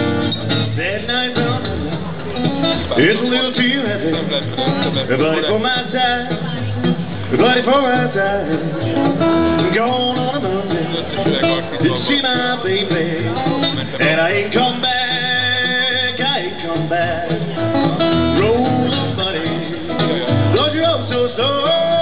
It's a little too heavy Everybody for my time Everybody for my time Gone on a Monday did see my baby And I ain't come back I ain't come back